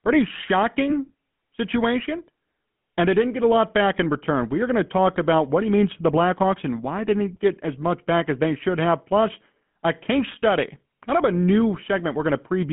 Pretty shocking situation. And they didn't get a lot back in return. We are going to talk about what he means to the Blackhawks and why they didn't get as much back as they should have. Plus, a case study kind of a new segment we're going to preview